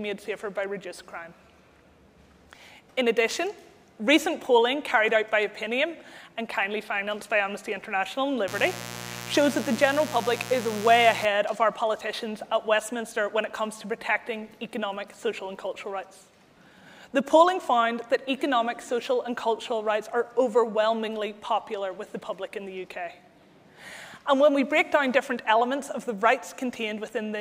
made safer by reduced crime. In addition, recent polling carried out by Opinium and kindly financed by Amnesty International and Liberty shows that the general public is way ahead of our politicians at Westminster when it comes to protecting economic, social, and cultural rights. The polling found that economic, social, and cultural rights are overwhelmingly popular with the public in the UK. And when we break down different elements of the rights contained within the,